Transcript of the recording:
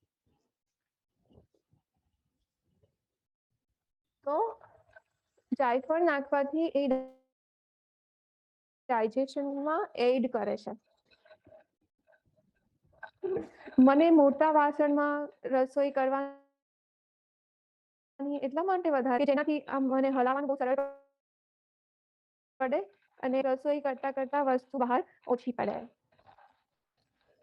તો જાયફળ નાખવાથી એ ડાયજેશનમાં એડ કરે છે મને મોટા વાસણમાં રસોઈ કરવાની એટલા માટે વધારે કે જેનાથી આમ મને હલાવવાનું બહુ સરળ પડે અને રસોઈ કરતા કરતા વસ્તુ બહાર ઓછી પડે